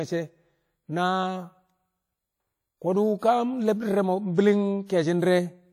me̱cce̱ na ko̱du̱ ka le̱bdi̱r re̱ mo̱ bi̱li̱ng ke̱e̱shi̱ di̱re̱